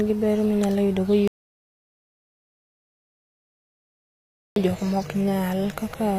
gi ber ni nyalo yudo go jok mok nyal kaka